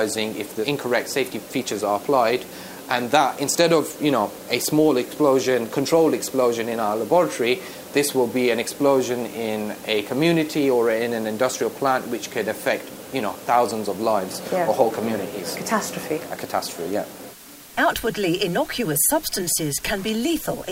if the incorrect safety features are applied. And that instead of, you know, a small explosion, controlled explosion in our laboratory, this will be an explosion in a community or in an industrial plant which could affect, you know, thousands of lives yeah. or whole communities. Catastrophe. A catastrophe, yeah. Outwardly innocuous substances can be lethal in